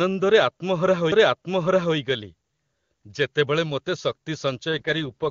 ଆନନ୍ଦରେ ଆତ୍ମହରା ହୋଇଗଲି, ଯେତେବେଳେ ମୋତେ ଶକ୍ତି ସଞ୍ଚୟକାରୀ